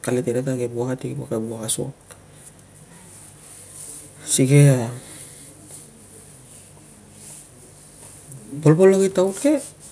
akalit iria ta ke wuak a ti kari wuak asuang. Sikei a, polpolok i taun ke,